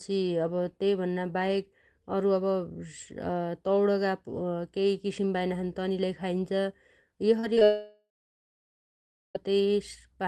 वछि अब तैभन्नाबाहेक अउरु अब तौणगा केइ किसिम पाइनाछन् तनि लै खाइन्छ । यसरी त्यै